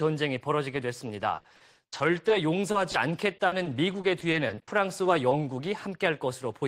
전쟁이 벌어지게 됐습니다. 절대 용서하지 않겠다는 미국의 뒤에는 프랑스와 영국이 함께할 것으로